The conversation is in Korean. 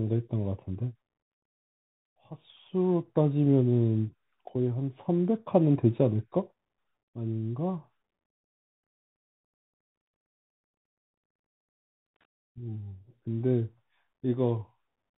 정도 했던 것 같은데 화수로 따지면은 거의 한 300칸은 되지 않을까? 아닌가? 음, 근데 이거